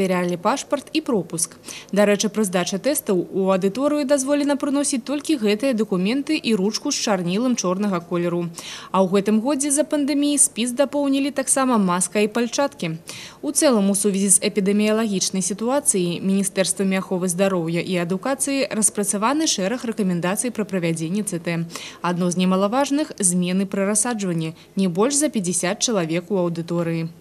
правярялі пашпарт і пропуск. Дарэчы, пры здача тэстаў у аддыторыю дазволена прыносіць толькі гэтыя дакументы і ручку з чарнілым чорнага колеру. А ў гэтым годзе з-за пандэміі спіс дапоўнілі таксама маска і пальчаткі. У цэлым у сувязі з эпідэміялагічнай сітуацыі міністэрствамі аховы здароўя і адукацыі распрацаваны шэраг рэкамендацый пра правядзенне ЦТ. Адно з немалаважных змены пры рассаджванні не больш за 50 чалавек у аўдыторыі аудитории.